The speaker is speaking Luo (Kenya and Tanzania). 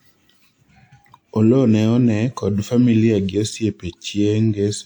Oloo ne one kod familia gi osiepe chieng' ngeso